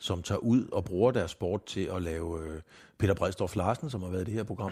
som tager ud og bruger deres sport til at lave... Øh, Peter Bredstorff Larsen, som har været i det her program